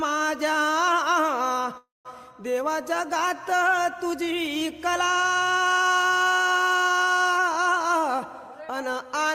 माझ्या देवा जगात तुझी कला अन